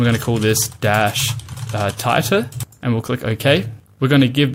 going to call this dash uh, tighter and we'll click OK. We're going to give